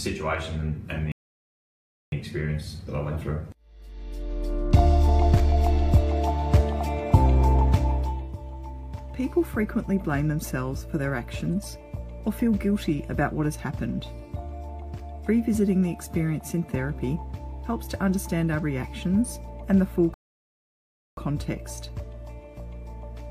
situation and, and the experience that I went through. People frequently blame themselves for their actions or feel guilty about what has happened. Revisiting the experience in therapy helps to understand our reactions and the full context